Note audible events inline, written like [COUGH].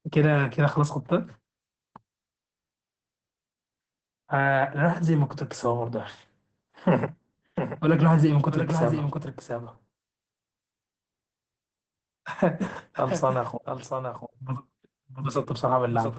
كده كده خلاص خطة آه الواحد زي ما كتر الكسبة برضه يا أخي [LAUGHS] بقول لك الواحد زي ما كتر الكسبة خلصانة يا أخويا انبسطت بصراحة باللعب إن